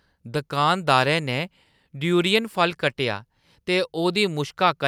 दुकानदारै ने डूरियन फल कट्टेआ ते ओह्दी मुश्का